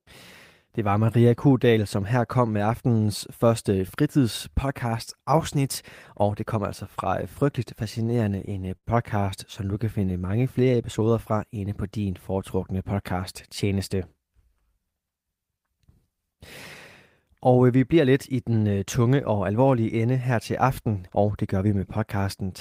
Det var Maria Kudal, som her kom med aftenens første fritidspodcast afsnit, og det kommer altså fra øh, Frygteligt Fascinerende, en øh, podcast, som du kan finde mange flere episoder fra inde på din foretrukne podcast tjeneste. Og øh, vi bliver lidt i den tunge og alvorlige ende her til aften, og det gør vi med podcasten